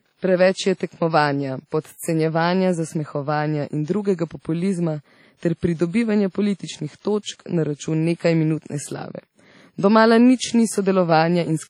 Preveč je tekmovanja, podcenjevanja, zasmehovanja in drugega populizma ter pridobivanja političnih točk na račun nekajminutne slave, domala nič ni sodelovanja in